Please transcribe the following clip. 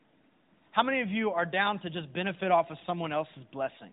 How many of you are down to just benefit off of someone else's blessing?